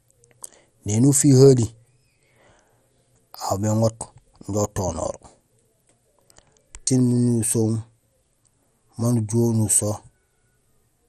néni ufihoheli, aw béŋoot injo utonoor tiin munusohum maan ujuhé unuso